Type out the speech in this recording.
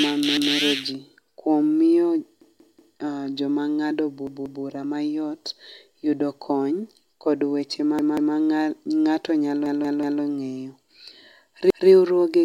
mamero ji kuom miyo joma ng’ado bura mayot yudo kony kod weche ma ngato nyalo ngeyo. Riurwoge